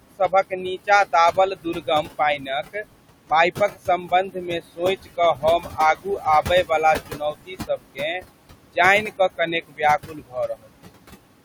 परतसभक नीचाँ दाबल दुर्गम पानिक पाइपक सम्बन्धमे सोचि कऽ हम आगू आबयवला चुनौतीसभकेँ जानि कऽ कनेक व्याकुल भऽ रहल छी।